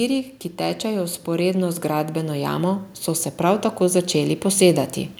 Tiri, ki tečejo vzporedno z gradbeno jamo, so se prav tako začeli posedati.